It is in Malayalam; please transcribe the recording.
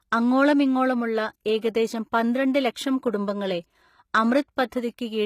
അങ്ങോളമിങ്ങോളമുള്ള ഏകദേശം പന്ത്രണ്ട് ലക്ഷം കുടുംബങ്ങളെ അമൃത് പദ്ധതിക്ക്